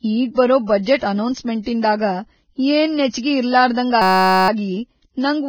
ಈಗ್‌ ಬರೋ ಬಜೆಟ್‌ ಅನೌನ್ಸ್‌ಮೆಂಟಿಂದಾಗ ಏನ್‌ ನೆಚ್ಚಿಗಿ ಇರ್ಲಾರ್ದಂಗಾಗಿ ನಂಗ್‌